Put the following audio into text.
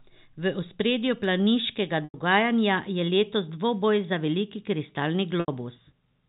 V ospredju planiškega dogajanja je letos dvoboj za veliki kristalni globus.